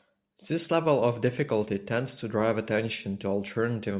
This level of difficulty tends to drive attention to alternative